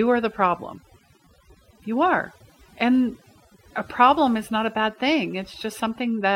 are the problem. You are. And a problem is not a bad thing, it's just something that